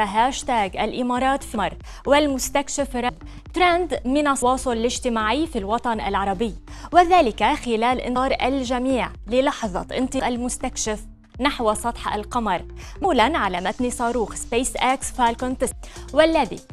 هاشتاغ الإمارات في القمر والمستكشف راشد ترند منصات التواصل الاجتماعي في الوطن العربي وذلك خلال انتظار الجميع للحظة انطلاق المستكشف نحو سطح القمر محمولا على متن صاروخ سبيس اكس فالكون 9 والذي